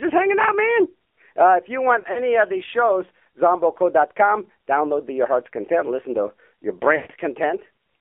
just hanging out, man. Uh, if you want any of these shows, zomboco.com, download the Your Heart's Content, listen to Your Brain's Content,